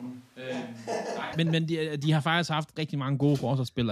navnene. Ja. Øhm, nej, men, men de, de har faktisk haft rigtig mange gode forsvarsspillere